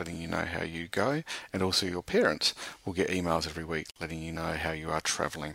letting you know how you go, and also your parents will get emails every week letting you know how you are travelling.